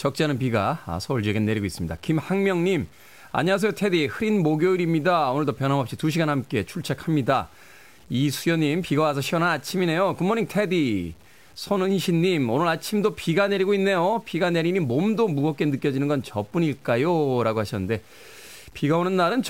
적지 않은 비가 서울 지역에 내리고 있습니다. 김학명님 안녕하세요 테디 흐린 목요일입니다. 오늘도 변함없이 2시간 함께 출첵합니다. 이수연님 비가 와서 시원한 아침이네요. 굿모닝 테디. 손은희씨님, 오늘 아침도 비가 내리고 있네요. 비가 내리니 몸도 무겁게 느껴지는 건 저뿐일까요? 라고 하셨는데, 비가 오는 날은